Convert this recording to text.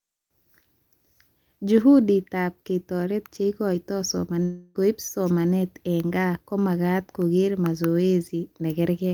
Juhuditab ketoret cheikotoi somanet koib somanet eng gaa komagat koker mazoesi nekerke